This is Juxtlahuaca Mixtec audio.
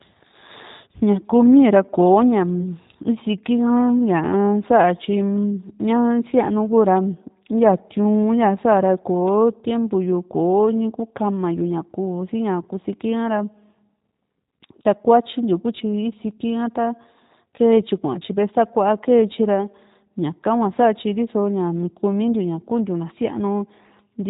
ña kuumi ra koña isiki ha sa´a tyi ña sianu ku´ra ya tìu´n ya tiunsa´ra ko tiempo yu ko kukama yu sia kusiki hará takuatyintiu kutyi isika ha kee tyi kuatyi ve´e sakua kee tyi ra ñaka hua satyi so´ñaa mintiu ña kuntiu na sianu